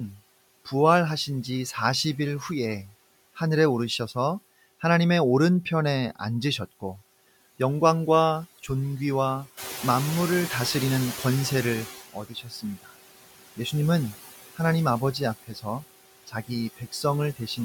부활하신 지 40일 후에 하늘에 오르셔서 하나님의 오른편에 앉으셨고 영광과 존귀와 만물을 다스리는 권세를 얻으셨습니다. 예수님은 하나님 아버지 앞에서 자기 백성을